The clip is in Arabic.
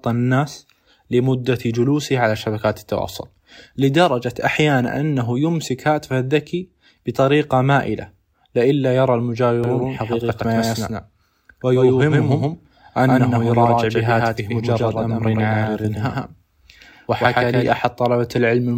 الناس لمدة جلوسه على شبكات التواصل لدرجة أحيانا أنه يمسك هاتفه الذكي بطريقة مائلة لئلا يرى المجاورون حقيقة ما يصنع ويوهمهم أنه يراجع بهاتفه مجرد أمر عارض هام وحكى لي أحد طلبة العلم